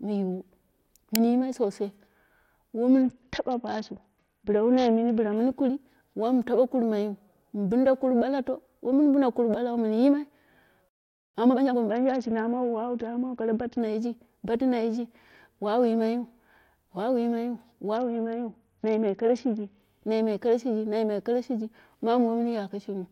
me yuu mɨn yimai sosai, womin taba pashiu bɨla wun nai mɨni bɨla mun kuri wamu taba kurmai yu, mu binda kur bala to womun binu kar balau mɨn yimai, amma banje ambo ma banje, ashi mamau wawu tamar kura batina yiji, butina yiji, wawu yimai wu, wawu yimai wu, wawu yimai wu, ma yimai kara shiji, na yimai kai shiji, na yimai kara shiji, wai min ya kishimiu,